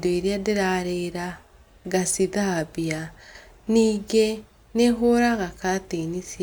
indo iria ndĩrarĩra ngacithambia. Ningĩ, nĩhũraga katĩini